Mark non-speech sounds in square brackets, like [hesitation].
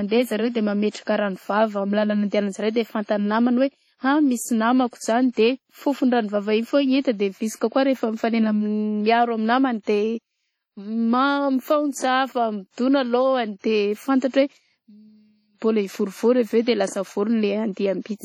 mandeha zareo de mametraka rano vava amy lalagana andehagnanjareo de fantan'ny namany hoe ha misy namako zany de fofon-drano vava igny foagna ita de visika koa rehefa mifanena miaro amin'ny namany de mam- mifanotsafa midona lôhany de fantatra hoe [hesitation] mbôla hivorivory reveo de lasa vory le andiam-bitsiky.